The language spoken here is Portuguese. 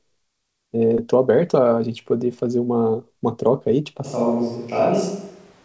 Estou aberto a gente poder fazer uma, uma troca aí, te passar alguns detalhes.